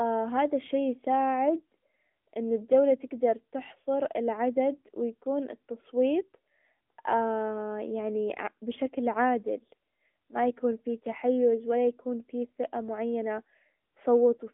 هذا الشي يساعد انه الدولة تقدر تحصر العدد، ويكون التصويت يعني بشكل عادل، ما يكون في تحيز، ولا يكون في فئة معينة تصوت